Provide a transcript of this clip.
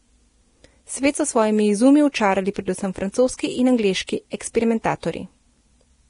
Svet so s svojimi izumi očarali predvsem francoski in angleški eksperimentatorji.